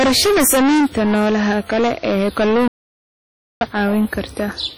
Barashada saamaynta noolaha kale ee kalluunka caawin karta.